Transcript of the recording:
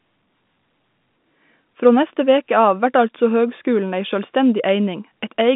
Frå neste veke av vert altså høgskulen ei sjølvstendig eining , eit